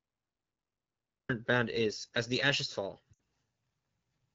current band is "As The Ashes Fall".